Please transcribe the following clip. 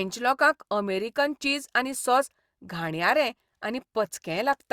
लोकांक American cheese आनी sauce घाणयारें आनी पचकेंय लागता.